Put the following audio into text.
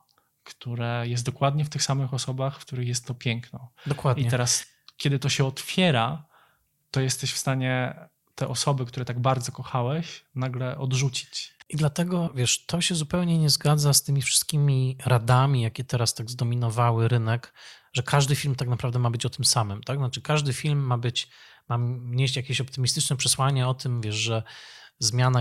które jest dokładnie w tych samych osobach, w których jest to piękno. Dokładnie. I teraz, kiedy to się otwiera, to jesteś w stanie te osoby, które tak bardzo kochałeś, nagle odrzucić. I dlatego, wiesz, to się zupełnie nie zgadza z tymi wszystkimi radami, jakie teraz tak zdominowały rynek, że każdy film tak naprawdę ma być o tym samym, tak? Znaczy każdy film ma być, ma nieść jakieś optymistyczne przesłanie o tym, wiesz, że zmiana